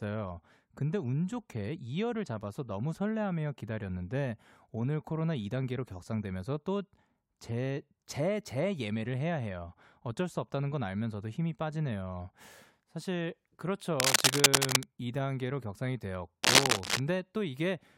됐어요. 근데 운 좋게 2열을 잡아서 너무 설레하며 기다렸는데 오늘 코로나 2단계로 격상되면서 또 재, 재, 재예매를 해야 해요. 어쩔 수 없다는 건 알면서도 힘이 빠지네요. 사실 그렇죠. 지금 2단계로 격상이 되었고, 근데 또 이게